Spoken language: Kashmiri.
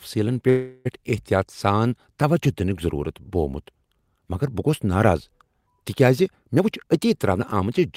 تفصیلن پیٹھ احتیاط سان توجہ دنٕک ضرورت بوومت، مگر بہٕ گوس ناراض تکیاز مےٚ وُچھ أتی ترٛاونہٕ آمژٕ